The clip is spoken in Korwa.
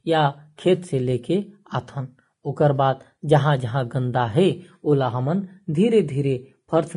आ थें या खेत से । हमन रोज सुबह उठ के झाड़ू के द्वारा